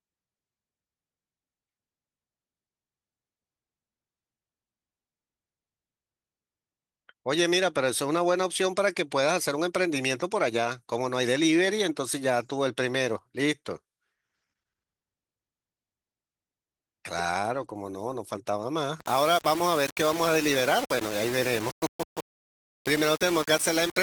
oye, mira, pero eso es una buena opción para que puedas hacer un emprendimiento por allá. Como no hay delivery, entonces ya tú el primero. Listo. Claro, como no, no faltaba más. Ahora vamos a ver qué vamos a deliberar. Bueno, y ahí veremos. Primero tenemos que hacer la empresa